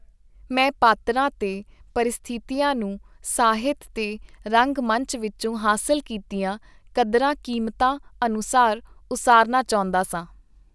ਮੈਂ ਪਾਤਰਾਂ ਤੇ ਪ੍ਰਸਥਿਤੀਆਂ ਨੂੰ ਸਾਹਿਤ ਤੇ ਰੰਗ-ਮੰਚ ਵਿਚੋਂ ਹਾਸਲ ਕੀਤੀਆਂ ਕਦਰਾਂ-ਕੀਮਤਾਂ ਅਨੁਸਾਰ ਉਸਾਰਨਾ ਚਾਹੁੰਦਾ ਸਾਂ.